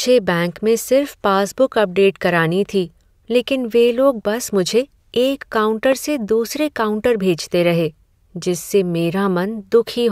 bank में सिर्फ passbook update करानी थी लेकिन वे लोग बस मुझे एक काउंटर से दूसरे काउंटर भेजते रहे जिससे मेरा मन दुखी